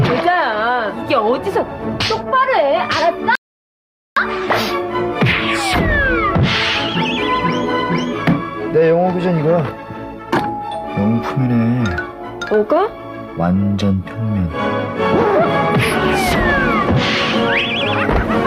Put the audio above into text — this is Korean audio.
제자야. 이게 어디서 똑바로 해? 알았어? 내 영어 교전 이거 명품이네. 뭐가? 완전 평면.